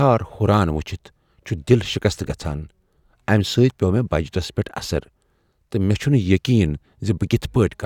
ہُران وُچھتھ چھُ دِل شِكستہٕ گژھان ۔امہ سۭتۍ پیوٚو مےٚ بجٹس پٮ۪ٹھ اثر، تہٕ مےٚ چھُنہٕ یقین زِ بہٕ کتھ پٲٹُھۍ